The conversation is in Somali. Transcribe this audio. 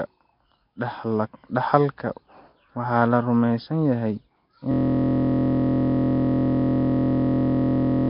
dhaxalka waxaa la rumeysan yahay